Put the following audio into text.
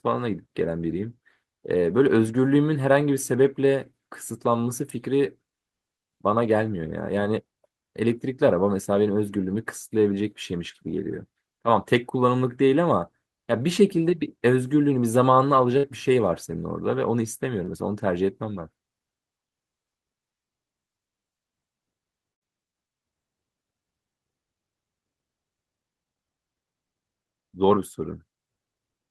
falan da gidip gelen biriyim. Ee, böyle özgürlüğümün herhangi bir sebeple kısıtlanması fikri bana gelmiyor ya. Yani Elektrikli araba mesela benim özgürlüğümü kısıtlayabilecek bir şeymiş gibi geliyor. Tamam tek kullanımlık değil ama ya bir şekilde bir özgürlüğünü bir zamanını alacak bir şey var senin orada ve onu istemiyorum. Mesela onu tercih etmem ben. Zor bir sorun.